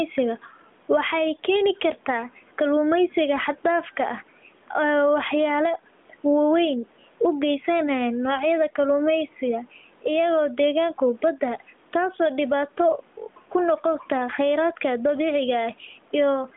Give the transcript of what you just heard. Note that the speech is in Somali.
waxay keeni kartaa kalluumaysi xad-dhaaf ah oo waxyeello weyn u geysanaya noocyada kalluunka iyo deegaanka badda, taasoo dhibaato ku noqota kheyraadka dabiiciga ah iyo